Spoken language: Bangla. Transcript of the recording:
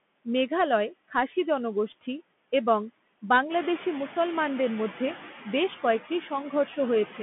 মেঘালয়ে খাসি জনগোষ্ঠী এবং বাংলাদেশি মুসলমানদের মধ্যে বেশ কয়েকটি সংঘর্ষ হয়েছে।